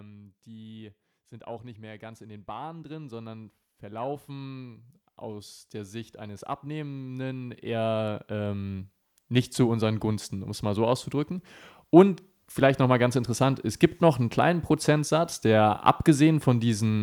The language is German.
ähm, die sind auch nicht mehr ganz in den Bahnen drin, sondern verlaufen aus der Sicht eines Abnehmenden eher ähm, nicht zu unseren Gunsten, um es mal so auszudrücken. Und vielleicht nochmal ganz interessant, es gibt noch einen kleinen Prozentsatz, der abgesehen von diesen